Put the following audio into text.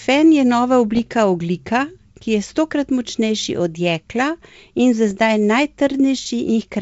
Grafen je nova oblika ogljika, ki je stokrat močnejši od jekla in za zdaj najtrdnejši in